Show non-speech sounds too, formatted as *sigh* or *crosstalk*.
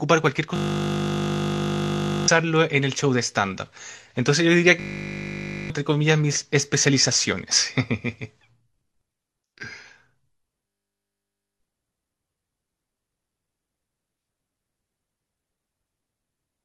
ocupar cualquier cosa utilizarlo en el show de stand-up. Entonces yo diría que entre comillas, mis especializaciones. *laughs*